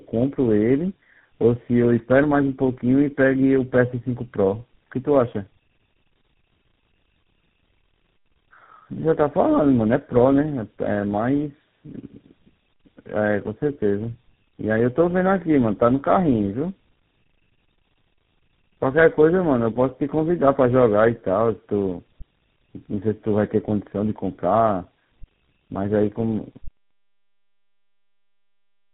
compro ele ou se eu espero mais um pouquinho e pegue o PS5 Pro. O que tu acha? Já tá falando, mano, é Pro, né? É é mais. É, com certeza. E aí eu tô vendo aqui, mano, tá no carrinho, viu? Qualquer coisa, mano, eu posso te convidar pra jogar e tal, se tu... Não sei se tu vai ter condição de comprar, mas aí como... Tu